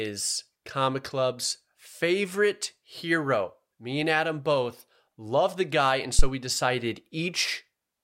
is Comic Club's favorite hero. Me and Adam both love the guy, and so we decided each